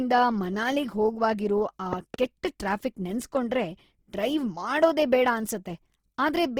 ಮನಾಲಿಗ್‌ ಹೋಗ್ವಾಗಿರೋ ಆ ಕೆಟ್ಟ್ ಟ್ರಾಫಿಕ್‌ ನೆನ್ಸ್‌ಕೊಂಡ್ರೆ ಡ್ರೈವ್‌ ಮಾಡೋದೇ ಬೇಡ ಅನ್ಸತ್ತೆ, ಆದ್ರೆ